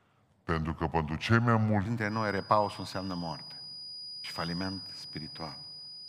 pentru că pentru cei mai mulți dintre noi repaus înseamnă moarte și faliment spiritual.